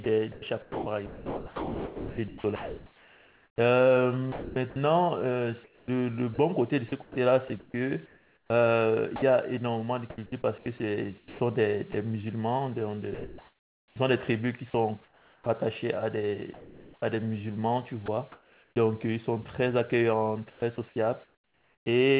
des, des chapeaux, par exemple, pour te protéger du soleil. Euh, maintenant, euh, le, le bon côté de ce côté-là, c'est que euh, il y a énormément de cultures parce que c'est, ce sont des, des musulmans, des- des- ce sont des tribus qui sont rattachées à des, à des musulmans, tu vois. Donc, euh, ils sont très accueillants, très sociables. Et